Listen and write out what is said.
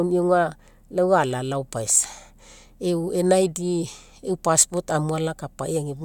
auni aga lau ala lao paisa. E'u nid 'eu passport amu alakapai agefua